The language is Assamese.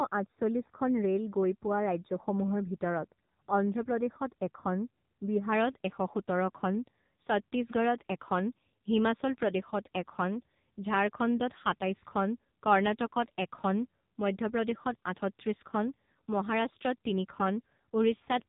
আঠচল্লিছখন ৰে'ল গৈ পোৱা ৰাজ্যসমূহৰ ভিতৰত অন্ধ্ৰপ্ৰদেশত এখন, বিহাৰত এশ সোতৰখন, চত্তীশগড়ত এখন, হিমাচল প্ৰদেশত এখন, ঝাৰখণ্ডত সাতাইছখন, কৰ্নাটকত এখন, মধ্যপ্ৰদেশত আঠত্ৰিছখন, মহাৰাষ্ট্ৰত তিনিখন, ওড়িশাত